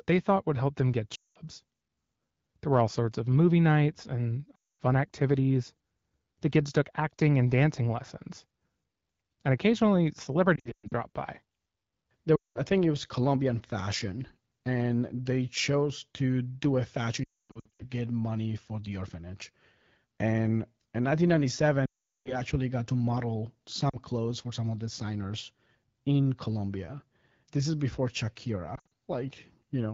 they thought would help them get jobs. There were all sorts of movie nights and fun activities. The kids took acting and dancing lessons. And occasionally, celebrities even dropped by. There I think it was Colombian fashion, and they chose to do a fashion show to get money for the orphanage. And in 1997, actually got to model some clothes for some of the designers in Colombia this is before Shakira, like, you know,